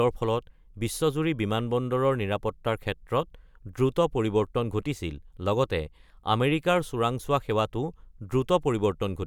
ফলত বিশ্বজুৰি বিমানবন্দৰৰ নিৰাপত্তাৰ ক্ষেত্ৰত দ্ৰুত পৰিৱৰ্তন ঘটিছিল, লগতে আমেৰিকাৰ চোৰাংচোৱা সেৱাতো দ্ৰুত পৰিৱৰ্তন